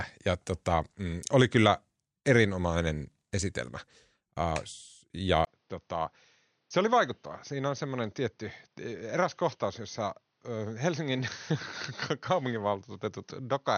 ja tota, mm, oli kyllä erinomainen esitelmä. äh, ja tota, se oli vaikuttava. Siinä on semmoinen tietty, eräs kohtaus, jossa Helsingin kaupunginvaltuutetut